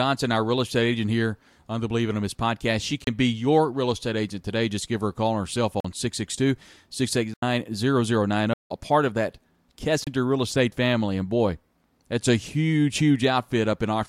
Johnson, our real estate agent here on the Bleav in Ole Miss podcast. She can be your real estate agent today. Just give her a call on her cell phone, 662 689 0090, a part of that Kessinger real estate family. And boy, that's a huge, huge outfit up in Oxford,